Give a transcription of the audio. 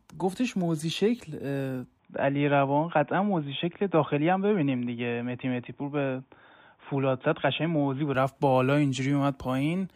گفتش موزی شکل علی روان قطعا موزی شکل داخلی هم ببینیم دیگه متی متی پور به فولاد زد قشنگ موزی بود رفت بالا اینجوری اومد پایین